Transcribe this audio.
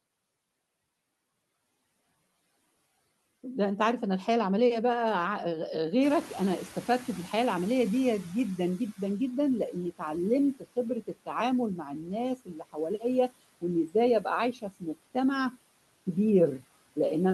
ده انت عارف انا الحياه العمليه بقى ع- غيرك انا استفدت في الحياه العمليه ديت جدا جدا جدا لاني اتعلمت خبره التعامل مع الناس اللي حواليا واني ازاي ابقى عايشه في مجتمع كبير لان انا